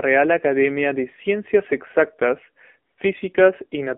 Real Academia de Ciencias Exactas, Físicas y